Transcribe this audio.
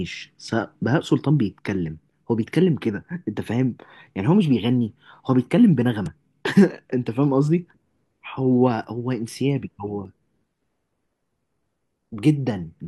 س- بهاء سلطان بيتكلم هو بيتكلم كده أنت فاهم يعني هو مش بيغني هو بيتكلم بنغمة انت فاهم قصدي هو هو انسيابي هو جدا